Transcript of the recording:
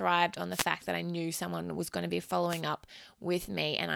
thrived on the fact that I knew someone was going to be following up with me and I